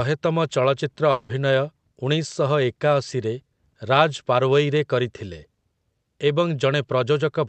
ଶହେତମ ଚଳଚ୍ଚିତ୍ର ଅଭିନୟ ଉଣେଇଶ ଶହ ଏକାଅଶୀରେ 'ରାଜ୍ ପାର୍ୱଇ'ରେ କରିଥିଲେ, ଏବଂ ଜଣେ ପ୍ରଯୋଜକ